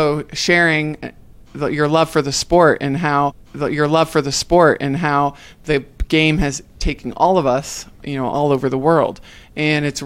sharing uh, the, your love for the sport and how the game has taken all of us, you know, all over the world. And it's